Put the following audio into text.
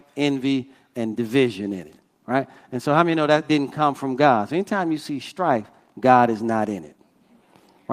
envy, and division in it, right? And so, how many know that didn't come from God? So, anytime you see strife, God is not in it,